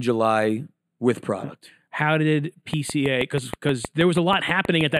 July with product. How did PCA? Because because there was a lot happening at that.